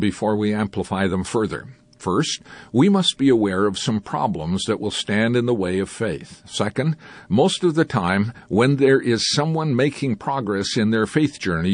before we amplify them further. First, we must be aware of some problems that will stand in the way of faith. Second, most of the time, when there is someone making progress in their faith journey,